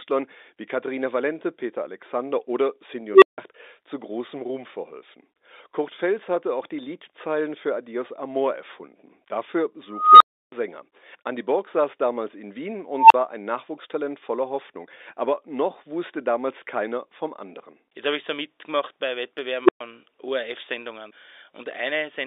wie Katharina Valente, Peter Alexander oder Cindy Bert zu großem Ruhm verholfen. Kurt Fels hatte auch die Liedzeilen für Adios Amor erfunden. Dafür suchte Sänger. Andy Borg saß damals in Wien und war ein Nachwuchstalent voller Hoffnung. Aber noch wusste damals keiner vom anderen. Jetzt habe ich so mitgemacht bei Wettbewerben von ORF-Sendungen. Und eine Sendung